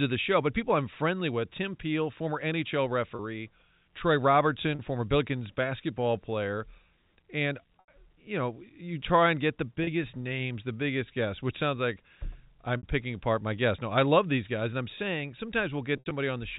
of the show, but people I'm friendly with. Tim Peel, former NHL referee, Troy Robertson, former Billikens basketball player, and you know, you try and get the biggest names, the biggest guests, which sounds like I'm picking apart my guests. No, I love these guys, and I'm saying sometimes we'll get somebody on the show